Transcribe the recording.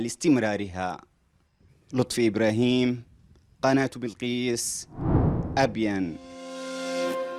استمرارها لطفي إبراهيم قناة بلقيس أبيان